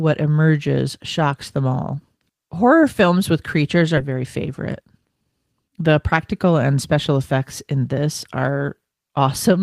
what emerges shocks them all. Horror films with creatures are very favorite. The practical and special effects in this are awesome